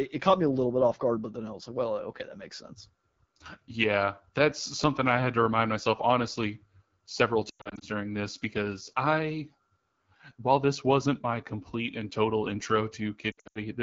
it, it caught me a little bit off guard, but then I was like, well, okay, that makes sense. Yeah, that's something I had to remind myself, honestly, several times during this because I, while this wasn't my complete and total intro to Kid Cudi,